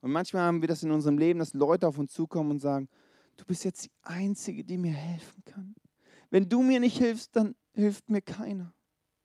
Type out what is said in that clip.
Und manchmal haben wir das in unserem Leben, dass Leute auf uns zukommen und sagen, du bist jetzt die Einzige, die mir helfen kann. Wenn du mir nicht hilfst, dann hilft mir keiner.